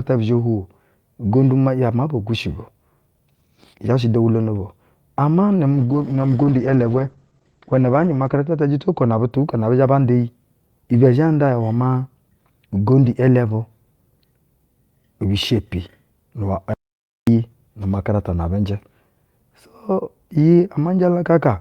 bi zhɛ hwuwo ugondu ya maa bo gwushigo i zha shɛ dowulono buo. Ama nam, na-amɛ ugondu i’ɛlɛ ubua iwɛnɛ baa njɛ umakarata ata, jito uko nab utu bu ko na ɛbi zha nda iyi, ibɛ zhɛ nda ya iwɛ maa, ugondu i’ɛlɛ by ibi shepi iwɛ, y iyi nu umakarata na abu-njɛ. Nu gana ata, iyi amam jalakaka